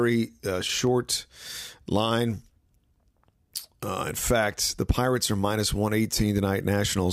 very uh, short line, uh, in fact, the Pirates are minus 118 tonight, Nationals